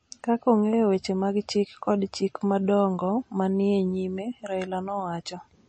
kaka ong�eyo weche mag chik kod chik madongo ma ni e nyime,� Raila nowacho.